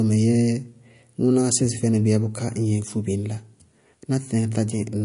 yɛ ŋʋnáá sísɩ fɛnɩ bíí yá bʋká ŋñ fú bɩ ŋñlá. Ná tɩtɩŋɛ tá dzɩŋ ŋ